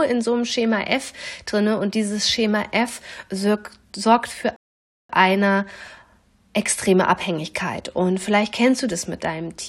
in so einem Schema F drinne und dieses Schema F sorgt für eine extreme Abhängigkeit. Und vielleicht kennst du das mit deinem